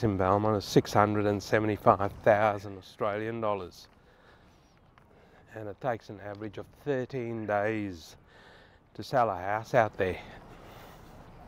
in Belmont is 675,000 Australian dollars. And it takes an average of 13 days to sell a house out there.